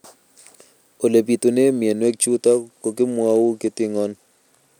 Ole pitune mionwek chutok ko kimwau kitig'�n